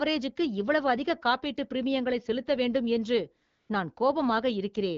கவரேஜுக்கு இவ்வளவு அதிக காப்பீட்டுப் பிரீமியங்களைச் செலுத்த வேண்டும் என்று நான் கோபமாக இருக்கிறேன்.